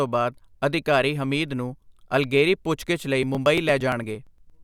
ਤੋਂ ਬਾਅਦ, ਅਧਿਕਾਰੀ ਹਮੀਦ ਨੂੰ ਅਗਲੇਰੀ ਪੁੱਛਗਿੱਛ ਲਈ ਮੁੰਬਈ ਲੈ ਜਾਣਗੇ।